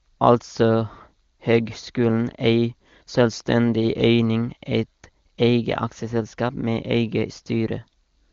altså høgskulen ei sjølvstendig eining , eit eige aksjeselskap med eige styre.